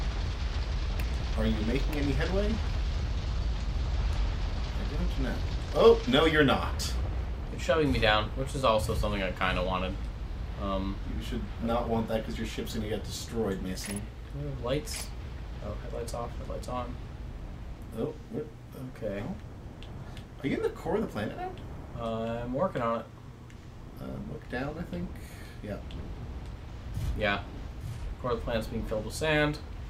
Are you making any headway? I don't know. Oh, no, you're not. It's shoving me down, which is also something I kind of wanted. Um, you should not want that because your ship's going to get destroyed, Mason. Lights. Oh, headlights off, headlights on. Oh, yep. okay. Oh. Are you in the core of the planet now? Uh, I'm working on it. Um, look down, I think. Yeah. Yeah. Core of the planet's being filled with sand.